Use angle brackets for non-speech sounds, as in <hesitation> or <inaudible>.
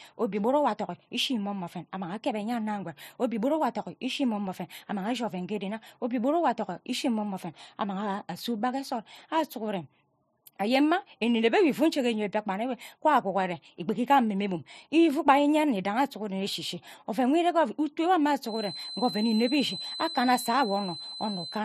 obie igbara nwa akwon athok ishi momo oven amang akeb mbia ayo akaed obie igburu nwo atoki ishi mome oven amang ashi oven ghe ren ah obie igburu nwo athoki ishi momo oven anang ase ugba ke nsod arw sughuren anyen mang ineneb amme ifu nje ke enyo mbiakpan enwe kwa akogore igbogi kul ame mme buru ifu gba inyen nne idage sughuren eshi eshi oven <hesitation> utu sughuren nke oven ineb ishi akuna asa wo onno onno ukana